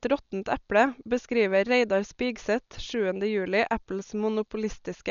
"Et råttent eple" beskriver Reidar Spigseth 7. juli Apples monopolistiske